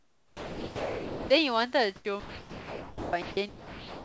then you wanted to jio but the end